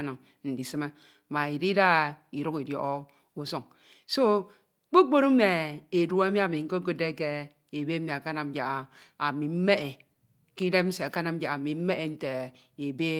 ndisime mak ididae iduk idiọk usuni. So kpupru mme edu emi ami nkekudde ke ebe mmi akanam yak ami mmeke kidem nsie akanam yak ami mmeke nte ebe